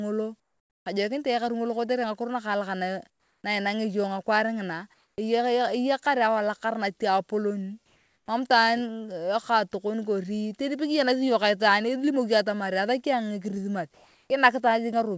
ngolo kajoikinit ayong jik ekaru ngolo kotere ngakiro nakalaak na inangea yong akwaar ngina eyakar eyakar alakara natiapolon mam itwaan lokatokon kori teni pekiyenathi iyong ka itwaan ilimoki iyong itwaan atamar athaki ayong christmas kiinak jik itwaan iyong